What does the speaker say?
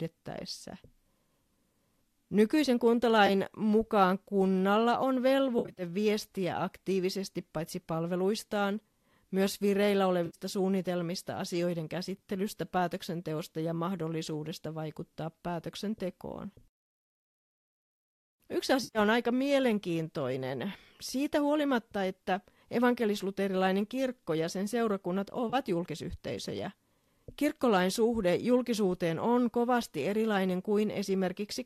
pyydettäessä. Nykyisen kuntalain mukaan kunnalla on velvoite viestiä aktiivisesti paitsi palveluistaan, myös vireillä olevista suunnitelmista, asioiden käsittelystä, päätöksenteosta ja mahdollisuudesta vaikuttaa päätöksentekoon. Yksi asia on aika mielenkiintoinen. Siitä huolimatta, että evankelisluterilainen kirkko ja sen seurakunnat ovat julkisyhteisöjä. Kirkkolain suhde julkisuuteen on kovasti erilainen kuin esimerkiksi